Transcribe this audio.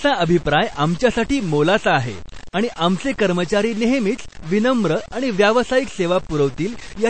अभिप्राय आमच्यासाठी मोलाचा आहे आणि आमचे कर्मचारी नेहमीच विनम्र आणि व्यावसायिक सेवा पुरवतील